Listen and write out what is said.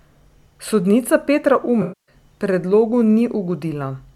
Sodnica Petra predlogu ni ugodila.